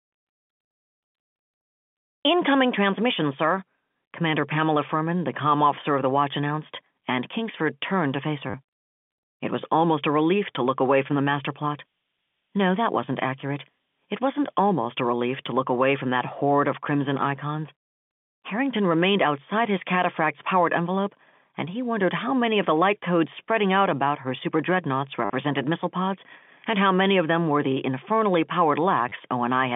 Incoming transmission, sir, Commander Pamela Furman, the com officer of the watch, announced, and Kingsford turned to face her. It was almost a relief to look away from the master plot. No, that wasn't accurate. It wasn't almost a relief to look away from that horde of crimson icons. Harrington remained outside his cataphract's powered envelope, and he wondered how many of the light codes spreading out about her super dreadnoughts represented missile pods, and how many of them were the infernally powered LACs O and I had